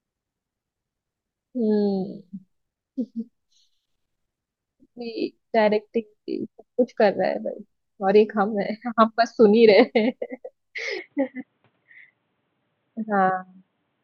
हम्म directing सब कुछ कर रहा है भाई और एक हम है हम बस सुन ही रहे हैं हाँ